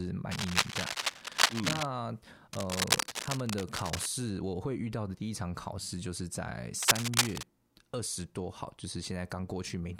是满一年这样。那呃，他们的考试，我会遇到的第一场考试就是在三月二十多号，就是现在刚过去没